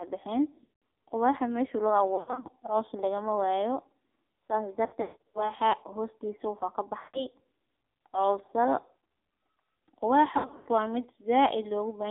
baxeen quwaaxa meesho looga waro coosu laga ma waayo. Saas darted quwaaxa hoostaysa wuxuu ka coolsal. Quwaaxa wartu waa mid za'id loogu baahan